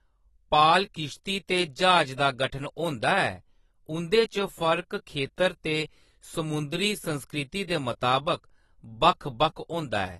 पाल-किश्ती ते ज्हाज दा गठन होंदा ऐ, उंʼदे च फर्क खेतर ते समुंदरी संस्कृति दे मताबक बक्ख-बक्ख होंदा ऐ।